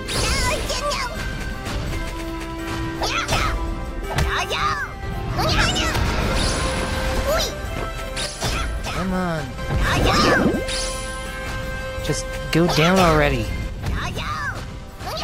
Come on. Just go down already.